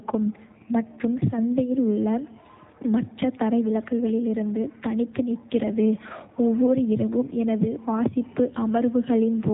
கொடுக்கும் மற்றும் சந்தையில் உள்ள மற்ற தரை விளக்குகளிலிருந்து தனித்து நிற்கிறது. ஒவ்வொரு இரவும் எனது வாசிப்பு அமர்வுகளின்